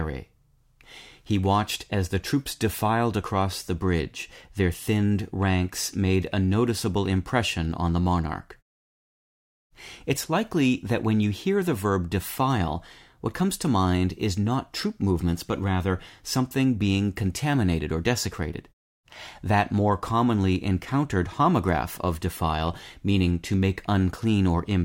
He watched as the troops defiled across the bridge. Their thinned ranks made a noticeable impression on the monarch. It's likely that when you hear the verb defile, what comes to mind is not troop movements, but rather something being contaminated or desecrated that more commonly encountered homograph of defile, meaning to make unclean or